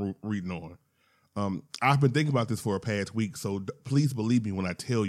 reading on. Um, I've been thinking about this for a past week, so d- please believe me when I tell